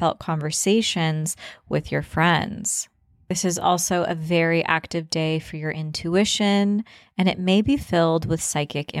conversations with your friends. This is also a very active day for your intuition, and it may be filled with psychic